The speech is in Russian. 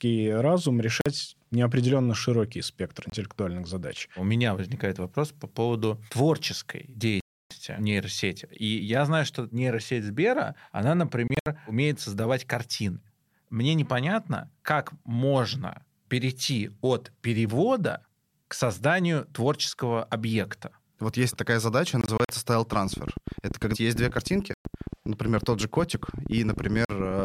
разум, решать неопределенно широкий спектр интеллектуальных задач. У меня возникает вопрос по поводу творческой деятельности нейросети. И я знаю, что нейросеть Сбера, она, например, умеет создавать картины. Мне непонятно, как можно перейти от перевода к созданию творческого объекта. Вот есть такая задача, называется стайл-трансфер. Это когда есть две картинки, например, тот же котик и, например,